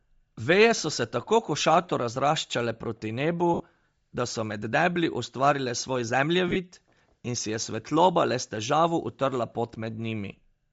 Veje so se tako košato razraščale proti nebu, da so med debli ustvarile svoj zemljevid in si je svetloba le s težavo utrla pot med njimi.